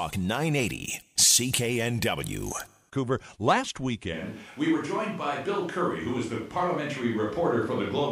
Talk 980, CKNW. Vancouver. Last weekend, we were joined by Bill Curry, who is the parliamentary reporter for the Globe